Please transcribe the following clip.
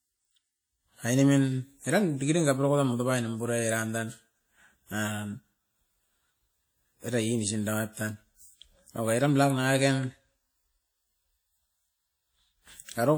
ainemin eran bikiding aborok a motopai eran purai eran dan, nan era ingis indangat tan au oiram lam nanga kain, ero